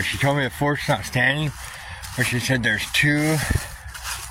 she told me the fort's not standing but she said there's two